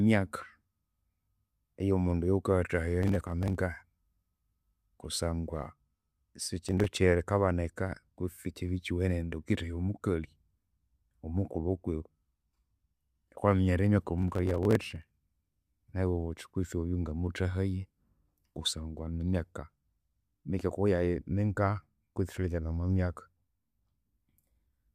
emyaka eyomundu eyaghukayathahaya nimyaka mingahi kusangwa sikyindu ekyikabanika kwisi sikyindu ekyiwene indi ghukendithahya omukali omukulhu okwiwe. Ghukabya wabiriminyerera emyaka eyomukali awithe neryo iwabugha ghuthi kwisi oyu ngamuthahaye, kusangwa nimyaka mike okwayayi mingaha kwisi thulingirirene omwamyaka.